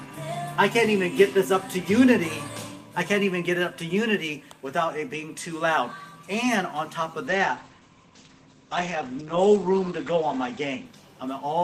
I can't even get this up to unity. I can't even get it up to unity without it being too loud. And on top of that, I have no room to go on my gain. I'm all